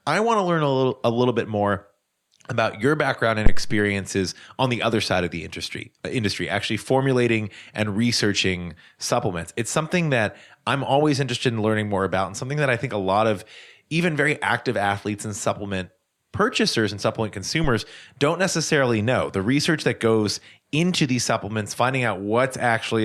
I want to learn a little, a little bit more about your background and experiences on the other side of the industry uh, industry actually formulating and researching supplements it's something that i'm always interested in learning more about and something that i think a lot of even very active athletes and supplement purchasers and supplement consumers don't necessarily know the research that goes into these supplements finding out what's actually